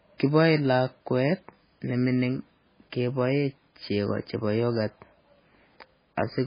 Kiboe lakwet ne mining keboe chego chebo yorgurt, asi